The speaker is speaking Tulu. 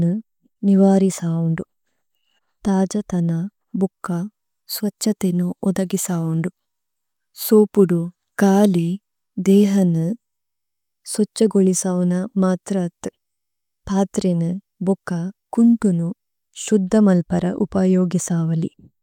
നിവാരിസാവുംഡു। താജതന ബുക്ക സോച്ചതെയിനു ഉദഗിസാവുംഡു। സോപുഡു കാളി ദേഹനു സോച്ചഗൊളിസാവുന മാത്രാത്തു। പാത്രിന, ബുക്ക, കുംടുനു ശുദ്ധമന്പര ഉപയോഗിസാവലി।